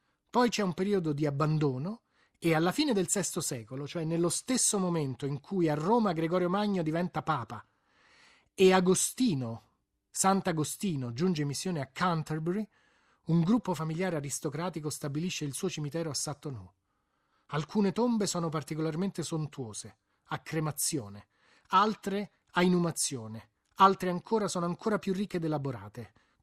Poi c'è un periodo di abbandono e alla fine del VI secolo, cioè nello stesso momento in cui a Roma Gregorio Magno diventa papa e Agostino, Sant'Agostino, giunge in missione a Canterbury, un gruppo familiare aristocratico stabilisce il suo cimitero a Sattonu. Alcune tombe sono particolarmente sontuose, a cremazione, altre a inumazione, altre ancora sono ancora più ricche ed elaborate,